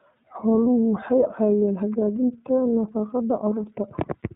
Xooluhu waxay caawiyaan hagaajinta nafaqada carruurta.